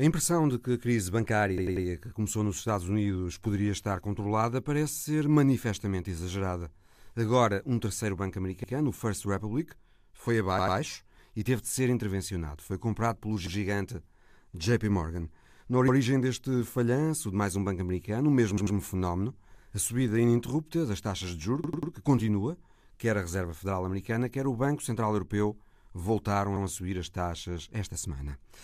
impressão de que a crise bancária que começou nos Estados Unidos poderia estar controlada parece ser manifestamente exagerada. Agora, um terceiro banco americano, o First Republic, foi abaixo e teve de ser intervencionado. Foi comprado pelo gigante JP Morgan. Na origem deste falhanço de mais um banco americano, o mesmo fenómeno, a subida ininterrupta das taxas de juros, que continua, quer a Reserva Federal Americana, quer o Banco Central Europeu, voltaram a subir as taxas esta semana.